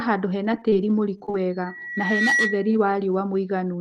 handũ hena tĩĩri mũriku wega na hena ũtheri wa riũa mũiganu